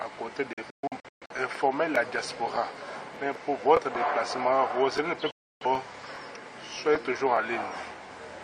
à côté de vous pour informer la diaspora. Mais pour votre déplacement, vous le peuple d'abord, soyez toujours en ligne.